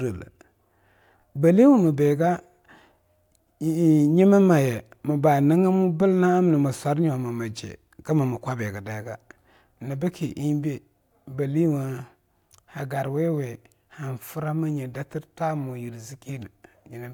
birrelle bealeagwo mii bega nyii-nyima ma ye mii baa biggi nyima maye mii baa niggimwu bilwaang mii swar nyoma mii zjea, kama mii kwabiga nyana bikibii eing bealiangwo ha garwewi han frama nye datir, twa mu yir zikkine nyina